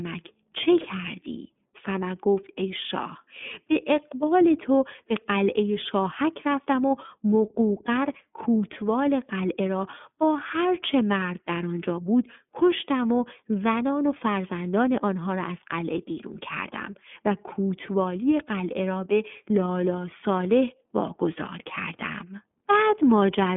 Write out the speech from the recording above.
سمک چه کردی؟ فنا گفت ای شاه به اقبال تو به قلعه شاهک رفتم و مقوقر کوتوال قلعه را با هرچه مرد در آنجا بود کشتم و زنان و فرزندان آنها را از قلعه بیرون کردم و کوتوالی قلعه را به لالا صالح واگذار کردم بعد ماجرا